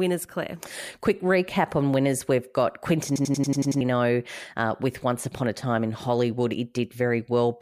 winners, Claire. Quick recap on winners. We've got Quentin Tarantino uh, with Once Upon a Time in Hollywood. It did very well.